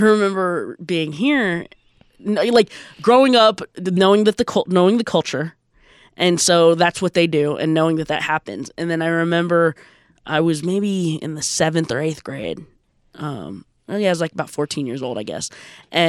remember being here, like growing up, knowing that the knowing the culture, and so that's what they do, and knowing that that happens. And then I remember, I was maybe in the seventh or eighth grade. Um, oh, yeah, I was like about fourteen years old, I guess.